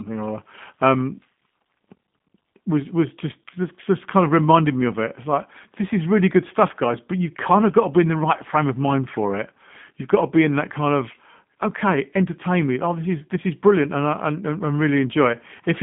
something or other. Um, was was just, just just kind of reminded me of it. It's like this is really good stuff, guys, but you kind of got to be in the right frame of mind for it. You've got to be in that kind of okay, entertain me. Oh, this is this is brilliant, and I, and, and really enjoy it. If